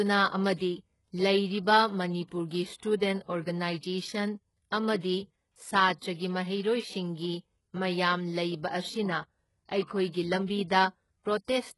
ꯑꯃꯗꯤ ꯂꯩꯔꯤꯕ ꯃꯅꯤꯄꯨꯔꯒꯤ ꯁ꯭ꯇꯨꯗꯦꯟꯠ ꯑꯣꯔꯒꯅꯥꯏꯁꯟ ꯑꯃꯗꯤ ꯁꯥꯇ꯭ꯔꯒꯤ ꯃꯍꯩꯔꯣꯏꯁꯤꯡꯁꯤ ꯃꯌꯥꯝ ꯂꯩꯕ ꯑꯁꯤꯅ ꯑꯩꯈꯣꯏꯒꯤ ꯂꯝꯕꯤꯗ ꯄ꯭ꯔꯣꯇꯦꯁ